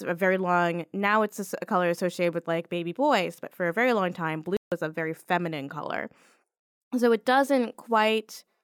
a very long. Now it's a, a color associated with like baby boys, but for a very long time, blue was a very feminine color. So it doesn't quite.